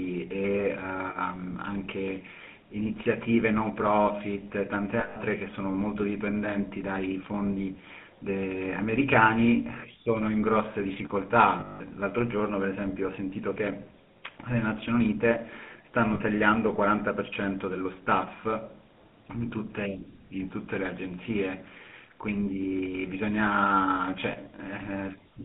e ehm, anche iniziative non profit e tante altre che sono molto dipendenti dai fondi de- americani sono in grosse difficoltà. L'altro giorno, per esempio, ho sentito che le Nazioni Unite stanno tagliando 40% dello staff in tutte, in tutte le agenzie, quindi bisogna, cioè, eh, s-